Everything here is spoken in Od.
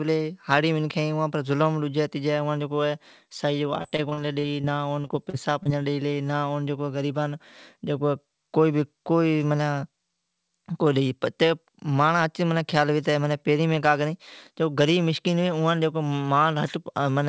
ھاڑی باڑی جکان جی آٹی بید کرلی جا چھئ، اڈا ظلم کری چھے، پیرین می کا کرین تو